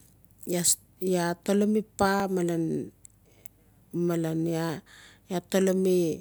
iaa atolomi paa malen-malen iaa atolomi